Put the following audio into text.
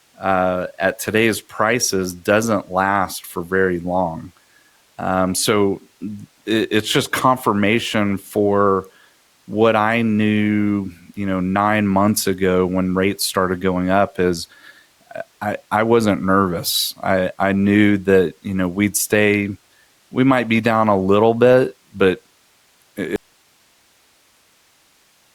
uh, at today's prices doesn't last for very long. Um, so it, it's just confirmation for what I knew, you know, nine months ago when rates started going up is I, I wasn't nervous. I, I knew that, you know, we'd stay, we might be down a little bit, but I,